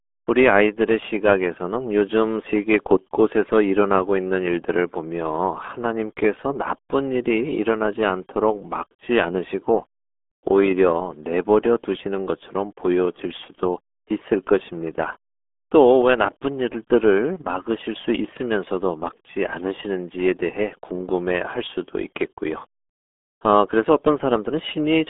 우리 아이들의 시각에서는 요즘 세계 곳곳에서 일어나고 있는 일들을 보며 하나님께서 나쁜 일이 일어나지 않도록 막지 않으시고 오히려 내버려 두시는 것처럼 보여질 수도 있을 것입니다. 또 왜 나쁜 일들을 막으실 수 있으면서도 막지 않으시는지에 대해 궁금해 할 수도 있겠고요. 어, 그래서 어떤 사람들은 신이